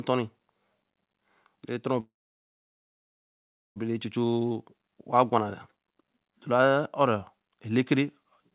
tonre, re ton ra bele eāa wen gwa re Ō rō elekere,